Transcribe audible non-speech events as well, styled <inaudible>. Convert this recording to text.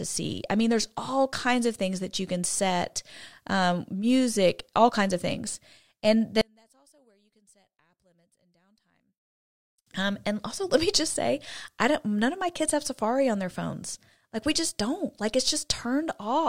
see? I mean, there's all kinds of things that you can set, um, music, all kinds of things. And then that's also where you can set app limits and downtime. Um, and also, <laughs> let me just say, I don't. None of my kids have Safari on their phones. Like we just don't. Like it's just turned off.